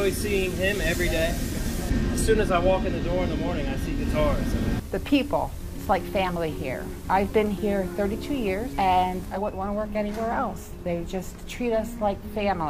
seeing him every day. As soon as I walk in the door in the morning, I see guitars. The people it's like family here. I've been here 32 years and I wouldn't want to work anywhere else. They just treat us like family.